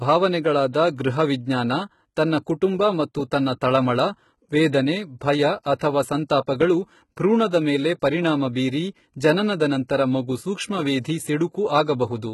ಭಾವನೆಗಳಾದ ಗೃಹ ವಿಜ್ಞಾನ, ತನ್ನ ಕುಟುಂಬ ಮತ್ತು ತನ್ನ ತಳಮಳ, ವೇದನೆ ಭಯ ಅಥವಾ ಸಂತಾಪಗಳು ಭ್ರೂಣದ ಮೇಲೆ ಪರಿಣಾಮ ಬೀರಿ ಜನನದ ನಂತರ ಮಗು ಸೂಕ್ಷ್ಮವೇಧಿ ಸಿಡುಕು ಆಗಬಹುದು.